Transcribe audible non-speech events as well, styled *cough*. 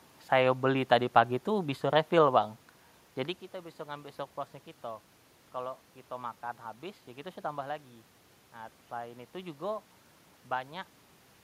sayo beli tadi pagi tu biso refil bang, jadi kito bisa ngambek sepuasnyo kito, kalo kito makan abis kito bisa tambah lagi, na selain itu jugo banyak *hesitation*